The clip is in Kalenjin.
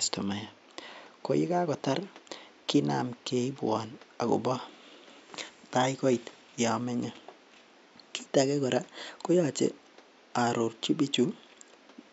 kastomayat ko yekakotar kinam keibwon akobo tai koit yomenye kit age kora koyoche aarorchi bichu